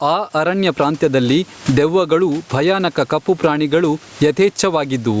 ಆ ಅರಣ್ಯಪ್ರಾಂತ್ಯದಲ್ಲಿ ದೆವ್ವಗಳೂ ಭಯಾನಕ ಕಪ್ಪು ಪ್ರಾಣಿಗಳೂ ಯಥೇಚ್ಛ ವಾಗಿದ್ದುವು